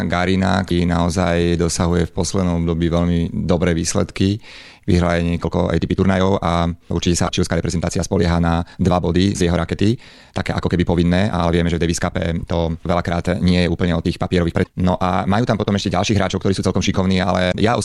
Garina, ktorý naozaj dosahuje v poslednom období veľmi dobré výsledky. Vyhral aj niekoľko ATP turnajov a určite sa čilská reprezentácia spolieha na dva body z jeho rakety také ako keby povinné, ale vieme, že v Davis Cup to veľakrát nie je úplne o tých papierových No a majú tam potom ešte ďalších hráčov, ktorí sú celkom šikovní, ale ja osobne